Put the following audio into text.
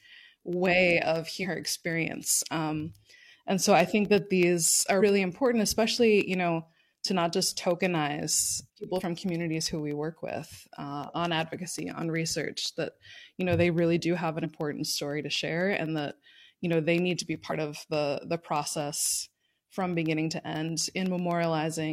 way of hearing her experience. Um, and so I think that these are really important, especially, you know, to not just tokenize people from communities who we work with uh, on advocacy, on research, that, you know, they really do have an important story to share and that, you know, they need to be part of the, the process from beginning to end in memorializing,